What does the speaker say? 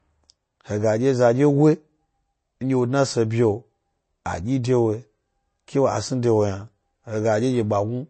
he ga ɗye za ɗye go nɗye wo dna e se bye’o a dyi de wo ke a sni de wo yna. he ga dye dye gbagnu